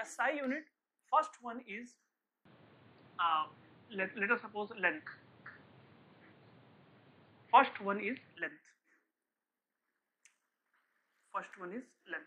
SI unit first one is uh, let, let us suppose length. First one is length. First one is length.